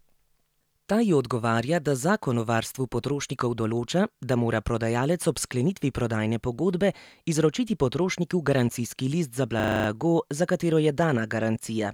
Ta ji odgovarja, da Zakon o varstvu potrošnikov določa, da mora prodajalec ob sklenitvi prodajne pogodbe izročiti potrošniku garancijski list za blago, za katero je dana garancija.